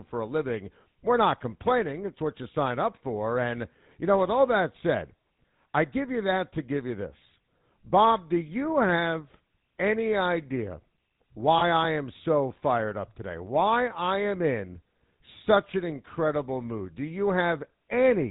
for a living, we're not complaining. It's what you sign up for. And, you know, with all that said, I give you that to give you this. Bob, do you have any idea why I am so fired up today? Why I am in such an incredible mood? Do you have any,